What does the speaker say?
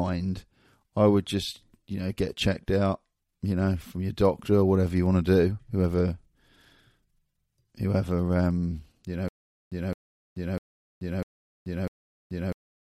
mind, I would just you know get checked out, you know, from your doctor or whatever you want to do, whoever whoever um, you know